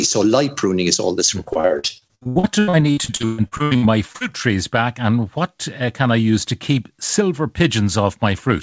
So light pruning is all that's required. What do I need to do when pruning my fruit trees back, and what uh, can I use to keep silver pigeons off my fruit?